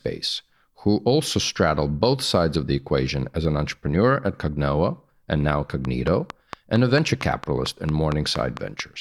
space – who also straddled both sides of the equation as an entrepreneur at Cognoa and now Cognito, and a venture capitalist in Morningside Ventures.